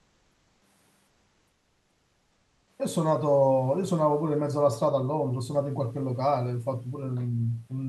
Io sono nato, io suonavo pure in mezzo alla strada a Londra, ho suonato in qualche locale, ho fatto pure un,